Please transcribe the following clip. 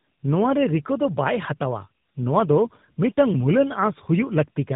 ᱱᱚᱶᱟ ᱨᱮ ᱨᱤᱠᱟᱹ ᱫᱚ ᱵᱟᱭ ᱦᱟᱛᱟᱣᱼᱟ, ᱱᱚᱣᱟ ᱫᱚ ᱢᱤᱫᱴᱟᱝ ᱢᱩᱞᱟᱱ ᱟᱸᱥ ᱦᱩᱭᱩᱜ ᱞᱟᱹᱠᱛᱤ